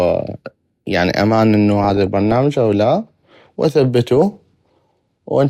امان هذا البرنامج او لا واثبتو